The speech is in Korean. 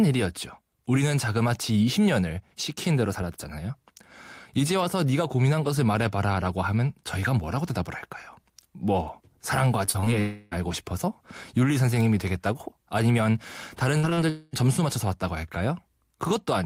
일이었죠. 우리는 자그마치 20년을 시킨 대로 살았잖아요. 이제 와서 네가 고민한 것을 말해봐라 라고 하면 저희가 뭐라고 대답을 할까요? 뭐 사랑과 정의에 알고 싶어서 윤리 선생님이 되겠다고? 아니면 다른 사람들처럼 점수 맞춰서 왔다고 할까요? 그것도